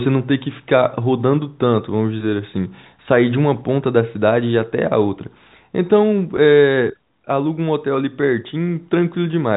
não ter que ficar rodando tanto, vamos dizer assim, sair de uma ponta da cidade e ir até a outra. Então, é, aluga um hotel ali pertinho, tranquilo demais,